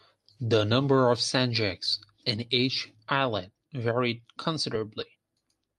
The number of sanjaks in each eyalet varied considerably.